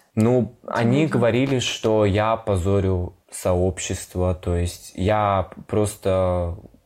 Ну, Чем они нужно? говорили, что я позорю сообщество, то есть я просто